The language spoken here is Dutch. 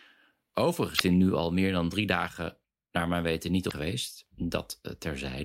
Overigens Poetin nu al meer dan drie dagen, naar mijn weten, niet geweest. Dat terzijde.